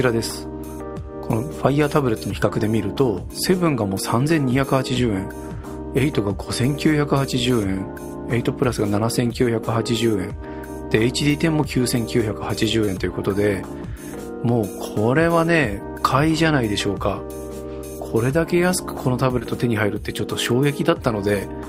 らですこのァイヤータブレットの比較で見ると7がもう3280円8が5980円8プラスが7980円で HD10 も9980円ということでもうこれはね買いじゃないでしょうかこれだけ安くこのタブレット手に入るってちょっと衝撃だったので